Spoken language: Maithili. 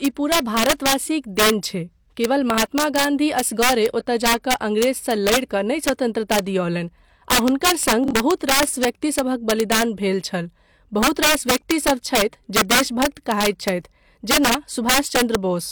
ई पूरा भारतवासीक देन छै, केवल महत्मा गाँधी एसगरे ओतय जा कऽ अंग्रेजसँ लड़ि कऽ नहि स्वतन्त्रता दियौलनि आ हुनकर सङ्ग बहुत रास व्यक्तिसभक बलिदान भेल छल, बहुत रास व्यक्तिसभ छथि जे देशभक्त कहाइत छथि जेना सुभाषचन्द्र बोस।